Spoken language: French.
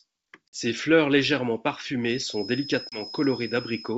Ses fleurs légèrement parfumées sont délicatement colorées d'abricot